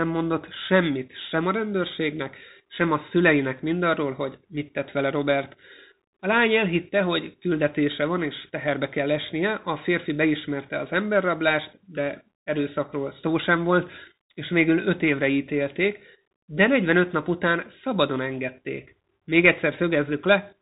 nem mondott semmit sem a rendőrségnek, sem a szüleinek mindarról, hogy mit tett vele Robert. A lány elhitte, hogy küldetése van és teherbe kell esnie, a férfi beismerte az emberrablást, de erőszakról szó sem volt, és végül öt évre ítélték, de 45 nap után szabadon engedték. Még egyszer szögezzük le,